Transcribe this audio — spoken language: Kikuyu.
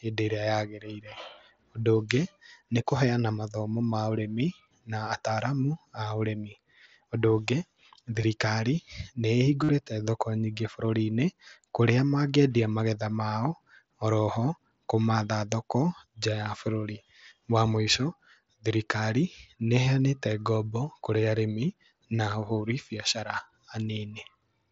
hindĩ ĩrĩa yagĩrĩire. Ũndũ ũngĩ, nĩ kũheana mathimo ma ũrĩmi na ataramu a ũrĩmi. Ũndũ ũngĩ, thirikari nĩ ĩhingũrĩte thoko nyingĩ bũrũrinĩ kũrĩa mangĩendia magetha mao oroho kũmatha thoko nja ya bũrũri. Wa mwĩico, thirikari nĩ ĩheanĩte ng'ombo kũrĩ arĩmi na ahũri biacara anini.